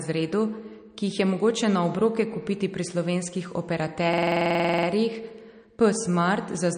razredu, ki jih je mogoče na obroke kupiti pri slovenskih operaterjih, P Smart za